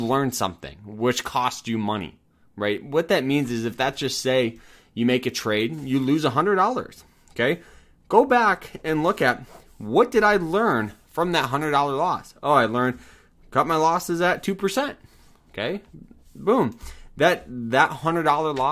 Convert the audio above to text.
learn something, which costs you money, right? What that means is if that's just say you make a trade, you lose a hundred dollars. Okay, go back and look at what did I learn from that hundred dollar loss. Oh, I learned cut my losses at two percent. Okay, boom. That that hundred dollar